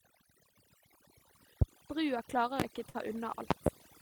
Brua klarer ikke ta unna alt.